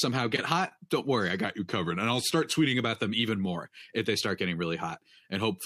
somehow get hot, don't worry, I got you covered, and I'll start tweeting about them even more if they start getting really hot, and hopefully,